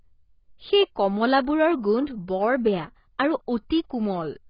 সেই কমলাবোৰৰ গোন্ধ বৰ বেয়া আৰু অতি কোমল।